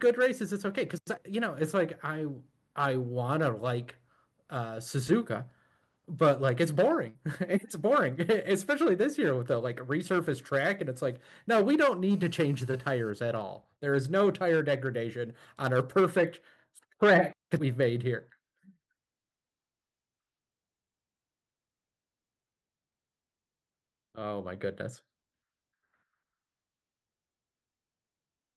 good races, it's okay because you know, it's like I I wanna like uh Suzuka, but like it's boring. It's boring, especially this year with the like resurfaced track and it's like, no, we don't need to change the tires at all. There is no tire degradation on our perfect track that we've made here. Oh my goodness.